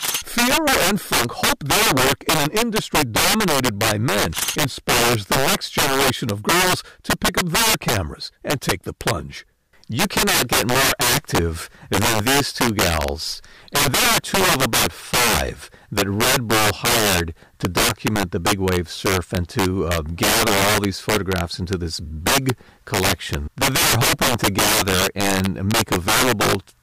Fierro and Funk hope their work in an industry dominated by men inspires the next generation of girls to pick up their cameras and take the plunge. You cannot get more active than these two gals, and they are two of about five that Red Bull hired to document the big wave surf and to uh, gather all these photographs into this big collection that they're hoping to gather and make available